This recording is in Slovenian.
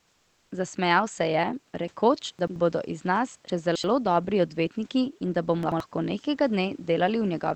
Zasmejal se je, rekoč, da bodo iz nas še zelo dobri odvetniki in da bomo lahko nekega dne delali v njegovi